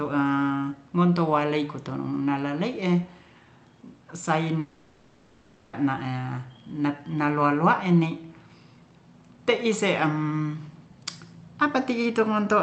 tu'a monto walei koto nanalei'e saine na'e naloloa eni'teise em apa ti'i tongontoan